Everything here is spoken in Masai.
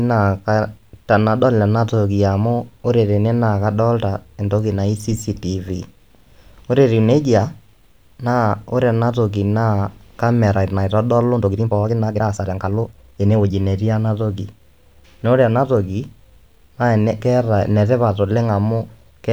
naa ka tenadol ena toki amu ore tene naake adolta entoki naji CCTV, ore etiu neija naa ore ena toki naa cs] camera naitodolu ntokitin pookin naagira aasa tenkalo ene wueji netii ena toki. Naa ore ena toki keeta ene tipat oleng' amu